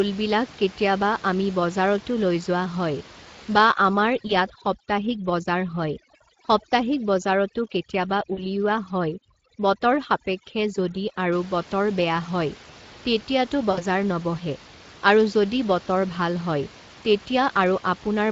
ফুলবিলাক কেতিয়াবা আমি বজাৰতো লৈ যোৱা হয় বা আমাৰ ইয়াত সপ্তাহিক বজাৰ হয় সপ্তাহিক বজাৰতো কেতিয়াবা উলিওয়া হয় বতৰ সাপেক্ষে যদি আৰু বতৰ বেয়া হয় তেতিয়াতো বজাৰ নবহে আৰু যদি বতৰ ভাল হয় তেতিয়া আৰু আপোনাৰ